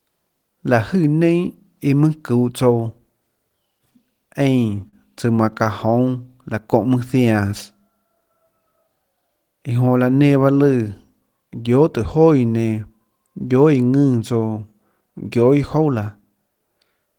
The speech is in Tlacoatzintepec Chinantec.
láhå jøè neinâ iã mønâ çuuhå tsouã eínã tsøã manã çaã joúnâ laã çóhã mønâ zianãs iã jonã laã nenã bahâ lùã guiohà tùhå joà iã nenã guiohà iã ðùnã tsouã guiohà iâ jouà laã